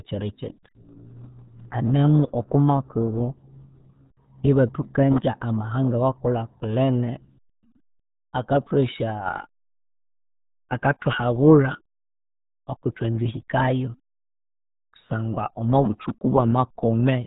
kyirikyithi hanehu okwamakuru ibathukagye amahanga awakulhakulhene, akathuha esya akathuhabulha okuthendihikayo kusangwa omobuthuku bwamakome